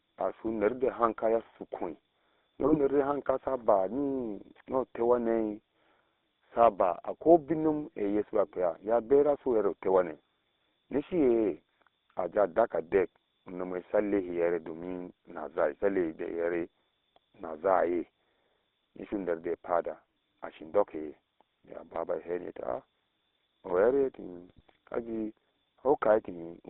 asu ner de hanka yea asusu khoi ye uner de hangka sha ba ni no ɔteu hane sa ba akoi ubin nyom eye sa bakpea ye abera aso uɛve oteu hane nisi lei eve domin na zhai sa lei iɛve na zhaye nisu uner de padaashindɔkeye ye aba ba hɛhe atiaa o vɛre ati ĩĩ okhai ati ĩĩ